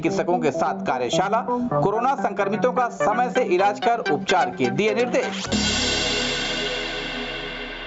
चिकित्सकों के साथ कार्यशाला कोरोना संक्रमितों का समय से इलाज कर उपचार के दिए निर्देश